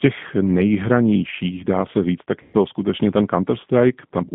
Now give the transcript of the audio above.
těch nejhranějších, dá se říct, tak to skutečně ten Counter-Strike. Tam